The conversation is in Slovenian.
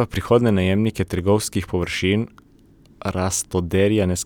prihodnje najemnike trgovskih površin, Rastoderja ne